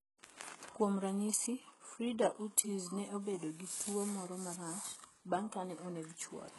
Kuom ranyisi, Frida Urtiz, ne obedo gi tuwo moro marach bang' kane oneg chwore.